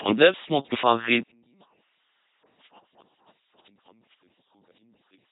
und Selbstmordgefahr rede niemand. Der Schwarzmarktpreis für ein Gramm gestrecktes Kokain beträgt